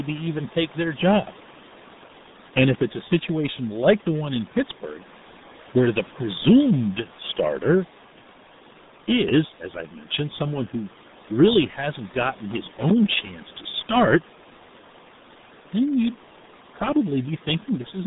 even take their job. And if it's a situation like the one in Pittsburgh, where the presumed starter is, as I've mentioned, someone who really hasn't gotten his own chance to start, then you'd probably be thinking this is